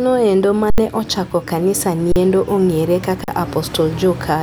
Jalnoendo mane ochako kanisa niendo ong'ere kaka Apostle Joe